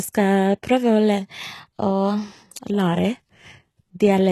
skal prøve å læ å å lære dialekten,